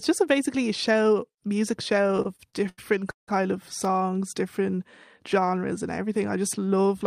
just a, basically a show, music show of different kind of songs, different genres, and everything. I just love